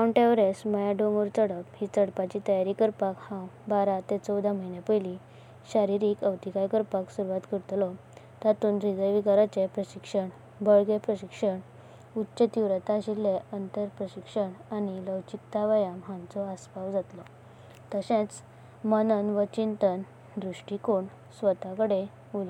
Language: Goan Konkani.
माऊंट एव्हरेस्ट महलयार डोंगर चडप। चडपाची तैयारी करपाका हांव बारह चौदह महायनांयां पैली शरीरिक आवथिकयांक सुरावता करतालो। तातुंत हृदयविकाराचें प्रशिक्षण। बालगें प्रशिक्षण, उच्चा तीव्रता असिल्लें अंतर प्रशिक्षण, आनी लवाचिकता व्यायाम हांचो असपाव जातलो। तशेंच माणण आनी चिंतन, धुरसटिकोन, स्वताकड़ें उलवप